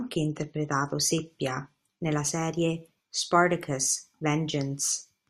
anche interpretato Seppia, nella serie "Spartacus: Vengeance".